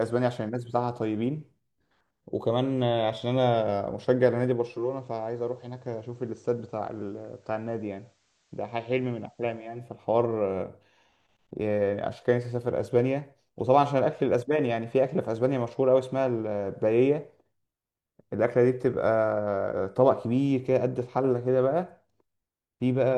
اسبانيا عشان الناس بتاعها طيبين وكمان آه، عشان انا مشجع لنادي برشلونة فعايز اروح هناك اشوف الاستاد بتاع ال... بتاع النادي يعني ده حلم من احلامي يعني في الحوار آه، يعني عشان كده نفسي اسافر اسبانيا وطبعا عشان الاكل الاسباني يعني في اكله في اسبانيا مشهوره قوي اسمها الباييه الاكله دي بتبقى طبق كبير كده قد الحله كده بقى في بقى